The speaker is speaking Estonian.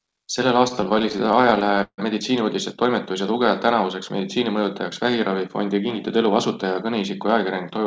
Sellel aastal valisid ajalehe Meditsiiniuudised toimetus ja lugejad tänavuseks meditsiinimõjutajaks vähiravifondi Kingitud Elu asutaja ja kõneisiku ajakirjanik